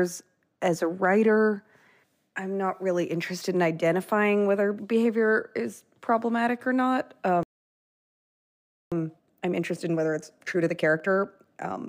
As a writer, I'm not really interested in identifying whether behavior is problematic or not. Um, I'm interested in whether it's true to the character, um,